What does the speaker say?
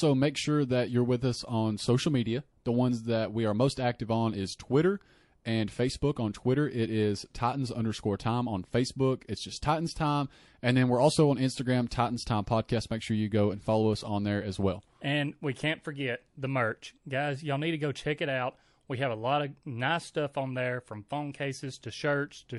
make sure that you're with us on social media. The ones that we are most active on is Twitter and Facebook. On Twitter, it is Titans underscore time. On Facebook, it's just Titans time. And then we're also on Instagram, Titans time podcast. Make sure you go and follow us on there as well. And we can't forget the merch. Guys, y'all need to go check it out. We have a lot of nice stuff on there from phone cases to shirts to